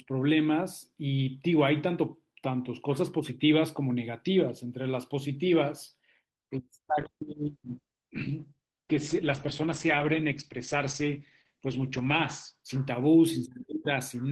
problemas y digo, hay tanto, tantos cosas positivas como negativas. Entre las positivas, Exacto. Que se- las personas se abren a expresarse, pues mucho más, sin tabú, sin censura, sin